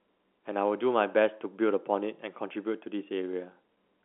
and I will do my best build upon it and contribute to this area